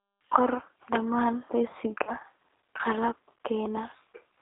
qor dhammaan liisaska qalabkan